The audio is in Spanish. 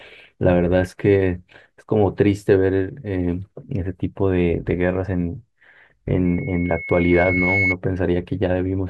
La verdad es que es como triste ver eh, ese tipo de, de guerras en, en la actualidad, ¿no? Uno pensaría que ya debimos